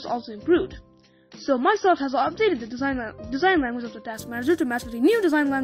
also improved. So Microsoft has updated the design, la- design language of the task manager to match with the new design